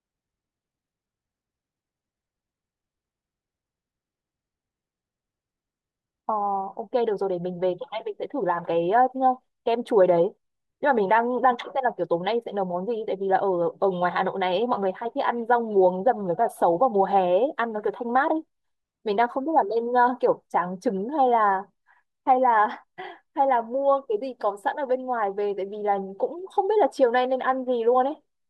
Ờ, ok được rồi để mình về tối nay mình sẽ thử làm cái ờ, kem chuối đấy. Nhưng mà mình đang đang nghĩ xem là kiểu tối nay sẽ nấu món gì tại vì là ở ở ngoài Hà Nội này ấy, mọi người hay thích ăn rau muống dầm với cả sấu vào mùa hè ấy, ăn nó kiểu thanh mát ấy. Mình đang không biết là nên ờ, kiểu tráng trứng hay là hay là hay là mua cái gì có sẵn ở bên ngoài về tại vì là cũng không biết là chiều nay nên ăn gì luôn ấy.